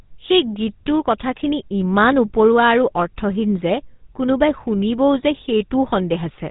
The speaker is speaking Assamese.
সেই গীতটোৰ কথাখিনি ইমান উপৰুৱা আৰু অৰ্থহীন যে কোনোবাই শুনিবও যে সেইটোও সন্দেহ আছে।